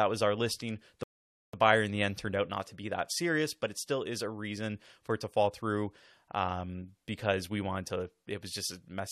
that was our listing. The buyer in the end turned out not to be that serious, but it still is a reason for it to fall through um, because we wanted to. It was just a messy